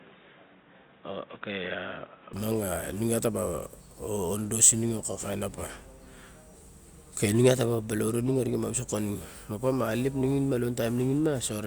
A- okay a miang a inung iat, iuak taba onados inung ma kain opa. Opa inung iat ta ba balaure nung ma visok kanung. Mepa ma alolep nixin ma ka lion a taim nixin ma sore,